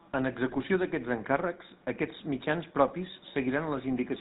En execució d'aquests encàrrecs, aquests mitjans propis seguiran les indicacions